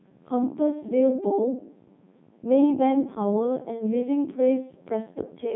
Compassvale Bow Maybank Tower and Living Praise Presbyterian